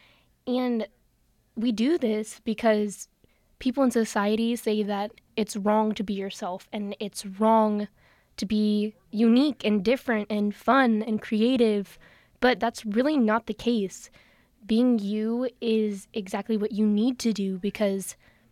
And we do this because people in society say that it's wrong to be yourself and it's wrong to be unique and different and fun and creative, but that's really not the case. Being you is exactly what you need to do because